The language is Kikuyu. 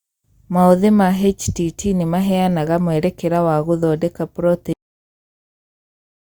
Maũthĩ ma HTT nĩmaheanaga mwerekera wa gũthondeka proteini